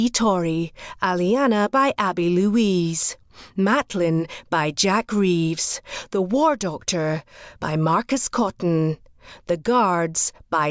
Torrey, Aliana by Abby Louise, Matlin by Jack Reeves, The War Doctor by Marcus Cotton, The Guards by